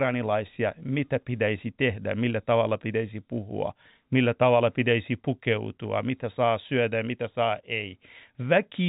iranilaisia, mitä pitäisi tehdä, millä tavalla pitäisi puhua, millä tavalla pitäisi pukeutua, mitä saa syödä, mitä saa ei.